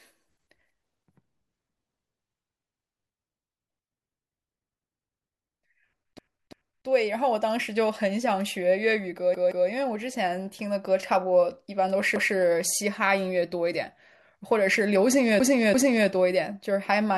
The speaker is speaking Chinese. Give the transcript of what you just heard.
对，然后我当时就很想学粤语歌，因为我之前听的歌差不多一般都是嘻哈音乐多一点，或者是流行乐多一点，就是还蛮